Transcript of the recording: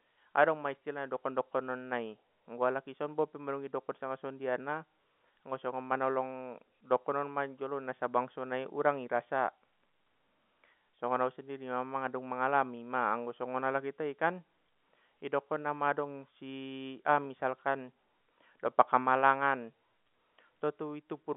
adong ma istilahna dokon dokonan nai, anggo alak i son bope mandung i dokon sanga songondiana, anggo songon manolong dokononna ma jolo nasabangso nai urang i rasa! Songon au sendiri ma mandung mangalami ma anggo songon alak itai kan, idokonna ma kan dong sia a misalkan, dompak hamalangan, tontu i tuppur